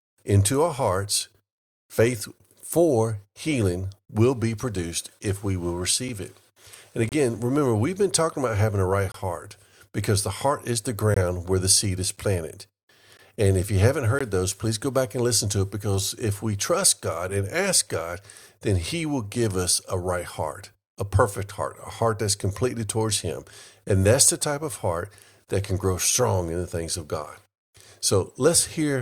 into our hearts. Faith for healing will be produced if we will receive it. And again, remember, we've been talking about having a right heart because the heart is the ground where the seed is planted. And if you haven't heard those, please go back and listen to it because if we trust God and ask God, then He will give us a right heart, a perfect heart, a heart that's completely towards Him. And that's the type of heart that can grow strong in the things of God. So let's hear